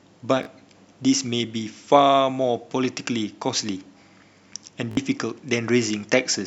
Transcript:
but this may be far more politically costly and difficult than raising taxes